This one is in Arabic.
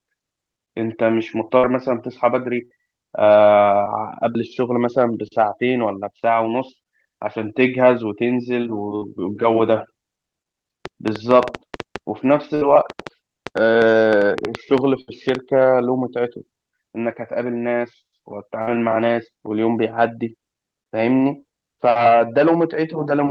انت مش مضطر مثلا تصحى بدري آه، قبل الشغل مثلا بساعتين ولا بساعة ونص عشان تجهز وتنزل و- والجو ده بالظبط وفي نفس الوقت آه، الشغل في الشركة له متعته انك هتقابل ناس وتتعامل مع ناس واليوم بيعدي فاهمني فده له متعته وده له